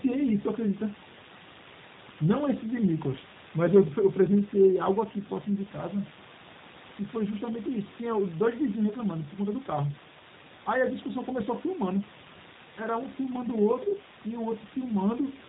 isso, tu acredita? Não esse de Nicolas, mas eu, eu presenciei algo aqui próximo de casa, que foi justamente isso. Tinha dois vizinhos reclamando por conta do carro. Aí a discussão começou filmando. Era um filmando o outro e o outro filmando.